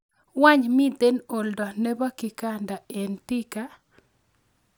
Wany miten oldo nebo kiganda en thika